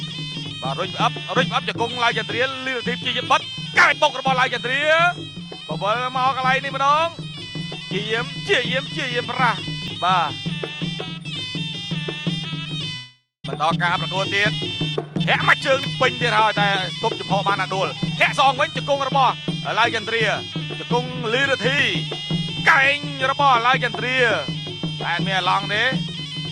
បាទរុញផ្អាប់រុញផ្អាប់ចង្គង់ឡាយចន្ទ្រាលីលធីព្យាយាមបត់កែបុករបស់ឡាយចន្ទ្រាបវលមកកន្លែងនេះម្ដងជាយាមជាយាមជាយាមប្រាស់បាទតែបន្តការប្រកួតទៀតហាក់មួយជើងេះពេញទៀតហើយតែទប់ចំហបានអាដួលហាក់សងវិញចង្គង់របស់ឡាយចន្ទ្រាចង្គង់លីលធីកែងរបស់ឡាយចន្ទ្រាតែអត់មានអាឡង់ទេ